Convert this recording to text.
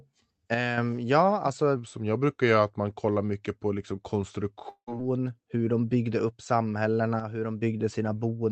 Um, ja, alltså som jag brukar göra, att man kollar mycket på liksom, konstruktion, hur de byggde upp samhällena, hur de byggde sina